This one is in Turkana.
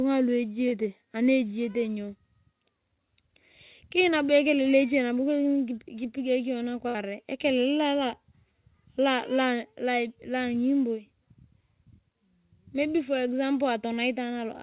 ani ejiyete nyo. Keyei nabo ekelele eche nabo iwesekini kipigag nakuere ekelele. Loa anguboi. maybe for example atona itwaan